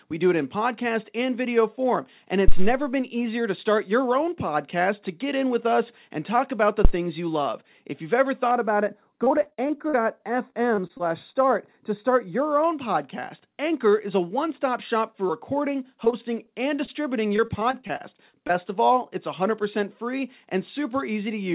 We do it in podcast and video form, and it's never been easier to start your own podcast to get in with us and talk about the things you love. If you've ever thought about it, go to anchor.fm slash start to start your own podcast. Anchor is a one-stop shop for recording, hosting, and distributing your podcast. Best of all, it's 100% free and super easy to